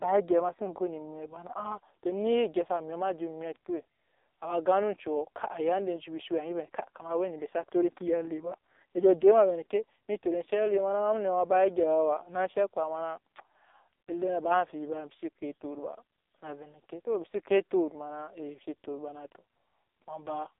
ba egyɛi ba ma xsen go ne emwɛt ba tɔ eni gyɛp sa nɔ ma na je mwɛt kawai a ka gan oncuɔ a ya inda mbi we shuru a na kama awɛ anembe xsa tot eŋke egya ele ba a dyɔ de ma a vɛ endeke emi tot enshɛ ele. ma na ba egyɛi ba na enshɛ kpa ma na elenɛ ba amfibi ba mbi xse ko etot ba a vɛ neke tɔ mi si ko etot? Ma na ee na tɔ ma ba